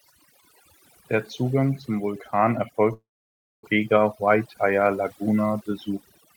Der Zugang zum Vulkan erfolgt Moquegua–Huaytire–Laguna de Suche.